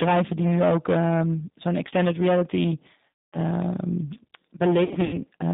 bedrijven die nu ook ehm, zo'n extended reality um, beleving eh,